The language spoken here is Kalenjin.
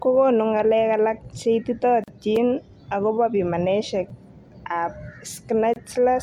kokonu ng'alek alak cheititoyotin agobo pimanosiek ab Schnitzler